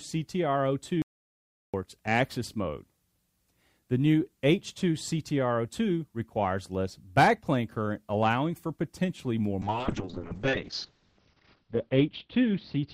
CTRIO2 supports axis mode. The new H2 CTRIO2 requires less backplane current, allowing for potentially more modules in a base. The H2